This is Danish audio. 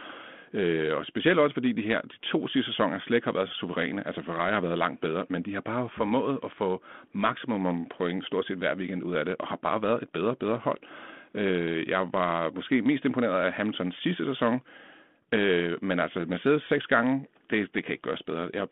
Øh, og specielt også fordi de her de to sidste sæsoner slet ikke har været så suveræne. Altså Ferrari har været langt bedre, men de har bare formået at få maksimum point stort set hver weekend ud af det, og har bare været et bedre og bedre hold. Øh, jeg var måske mest imponeret af Hamiltons sidste sæson, øh, men altså Mercedes seks gange, det, det kan ikke gøres bedre. Jeg er